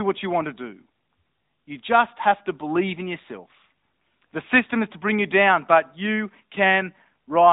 what you want to do. You just have to believe in yourself. The system is to bring you down, but you can